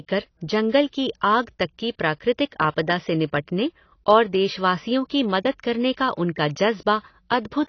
लेकर जंगल की आग तक की प्राकृतिक आपदा से निपटने और देशवासियों की मदद करने का उनका जज़्बा अद्भुत